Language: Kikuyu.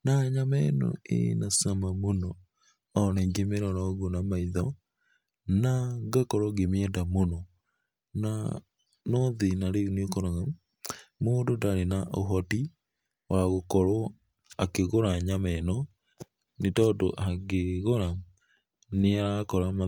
na nyama ĩno ĩna cama mũno ona ĩngĩmĩrora ũgũo na maitho na ngakorwo ngĩmĩenda mũno no thĩna rĩũ nĩ ũkoraga mũndũ darĩ na ũhotĩ wa gũkorwo akĩgũra nyama ĩno nĩ tondũ agĩgũra nĩarakora